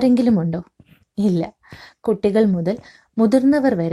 ആരെങ്കിലും ഉണ്ടോ ഇല്ല കുട്ടികൾ മുതൽ മുതിർന്നവർ വരെ